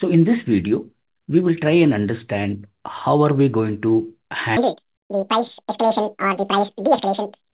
So in this video, we will try and understand how are we going to handle the price escalation or the price de-escalation in your price